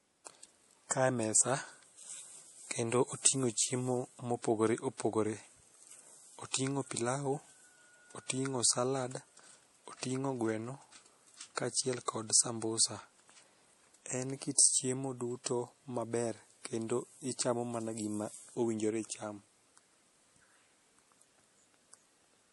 Ka mesa kendo oting'o chiemo mopogore opogore. Oting'o pilau ,oting'o salad ,oting'o gweno kaachiel kod sambusa . En kit chiemo duto maber kendo ichamo mana gima owinjore icham